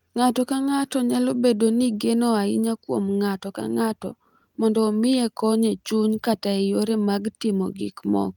Ng’ato ka ng’ato nyalo bedo gi geno ahinya kuom ng’ato ka ng’ato mondo omiye kony e chuny kata e yore mag timo gik moko.